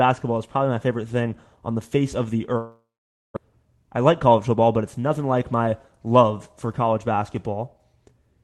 basketball is probably my favorite thing on the face of the I like college football, but it's nothing like my love for college basketball.